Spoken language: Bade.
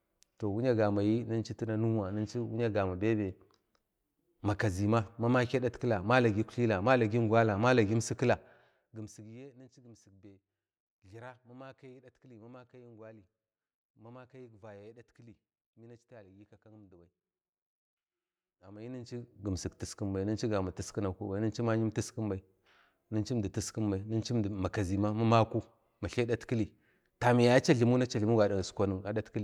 toh wu'ya gama ninchatu nanuwa ninchu gama makazima mama ke datkila, malagi ingwala, malagi imsikila, gimsik yi ninchu gimsik jlira mamaki adatkili, mamakayik vaya adatkili, amma ninchu gimsik bai ninchu gama tiskin bai, ninchu ma'yim tiskin bai, ninchu əmdi tiskin bai ninchu gamsik makazima matlai adatkili nanawan yaye acha jlimumi acha jlimu gadak iskwanik adatkili